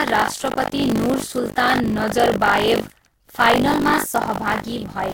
राष्ट्रपति Nursultan Nazarbayev फाइनलमा सहभागी